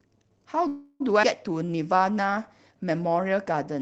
how do I get to Nirvana Memorial Garden